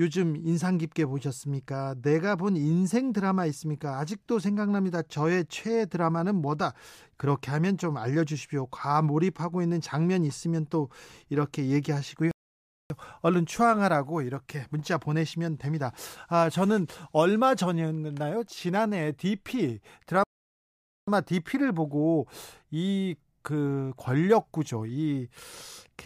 요즘 인상 깊게 보셨습니까? 내가 본 인생 드라마 있습니까? 아직도 생각납니다. 저의 최애 드라마는 뭐다? 그렇게 하면 좀 알려주십시오. 과몰입하고 있는 장면 있으면 또 이렇게 얘기하시고요. 얼른 추앙하라고 이렇게 문자 보내시면 됩니다. 아, 저는 얼마 전이었나요? 지난해 DP, 드라마 DP를 보고 이 그 권력 구조, 이 그